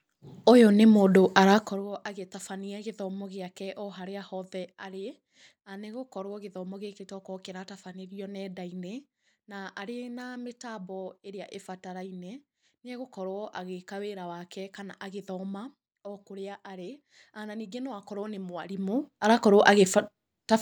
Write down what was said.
Ũyũ nĩ mũndũ arakorwo agĩtabania gĩthomo gĩake o harĩa hothe arĩ, nĩ gũkorwo gĩthomo gĩkĩ tokorwo kĩratabanĩrio nenda-inĩ, na arĩ na mĩtambo ĩrĩa ĩbataraine, nĩ egũkorwo agĩĩka wĩra wake kana agĩthoma o kũrĩa arĩ. Na ningĩ no akorwo nĩ mwarimũ, arakorwo agĩtabania